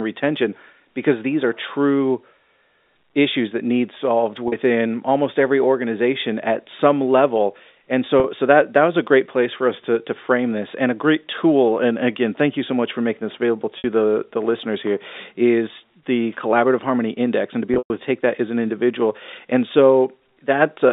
retention, because these are true issues that need solved within almost every organization at some level and so so that that was a great place for us to to frame this and a great tool and again thank you so much for making this available to the the listeners here is the collaborative harmony index and to be able to take that as an individual and so that uh,